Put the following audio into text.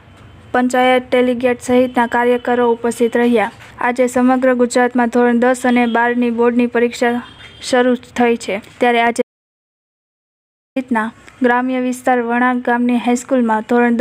પંચાયત ટેલિગેટ સહિતના કાર્યકરો ઉપસ્થિત રહ્યા આજે સમગ્ર ગુજરાતમાં ધોરણ દસ અને બારની બોર્ડની પરીક્ષા શરૂ થઈ છે ત્યારે આજે સહિતના ગ્રામ્ય વિસ્તાર વણાક ગામની હાઈસ્કૂલમાં ધોરણ